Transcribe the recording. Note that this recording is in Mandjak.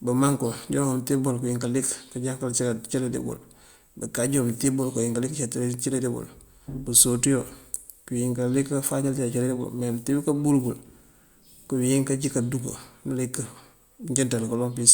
Bëmankum joon bëtíb bul këwín kalik cí kacëli dí bul, kanjankal bëtíb bul këwín kalik cí kacëli dí bul, bësotiyo këwín kalik kafáacal cíka cëli dí bul me mëntíb kabúul këwín kací kadug melik mënjënţal kaloŋ pis